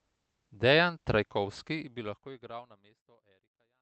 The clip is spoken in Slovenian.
Dejan Trajkovski bi lahko igral namesto Erika